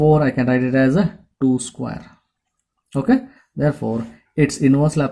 4 I can write it as a 2 square okay Therefore, its inverse